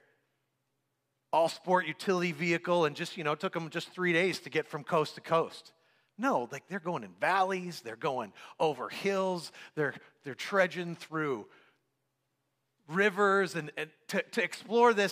all sport utility vehicle and just, you know, took them just three days to get from coast to coast? No, like they're going in valleys, they're going over hills, they're, they're trudging through rivers and, and to, to explore this